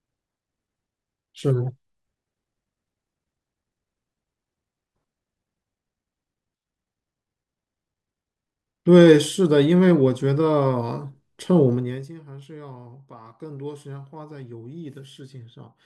是。对，是的，因为我觉得趁我们年轻，还是要把更多时间花在有意义的事情上。